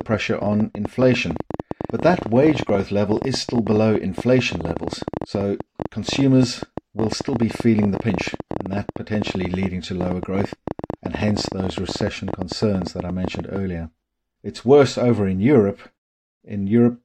pressure on inflation. But that wage growth level is still below inflation levels. So consumers will still be feeling the pinch, and that potentially leading to lower growth and hence those recession concerns that I mentioned earlier. It's worse over in Europe. In Europe,